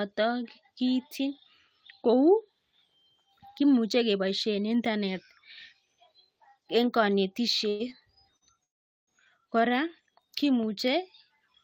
chemotokityin kou imuche keboishen intanet en konetishet kora kimuche